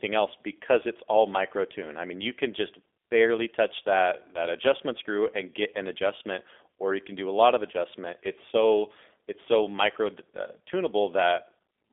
else because it's all micro tune. I mean, you can just barely touch that that adjustment screw and get an adjustment, or you can do a lot of adjustment. It's so it's so micro uh, tunable that